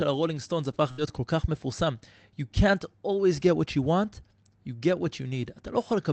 הרולינג סטונס הפך להיות כל כך מפורסם. You can't always get what you want, you get what you need. אתה לא יכול לקבל